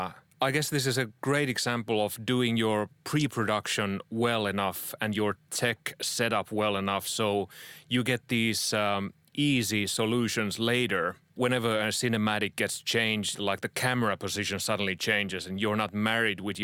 I guess this is a great example of doing your pre production well enough and your tech setup well enough so you get these um, easy solutions later. Whenever a cinematic gets changed, like the camera position suddenly changes and you're not married with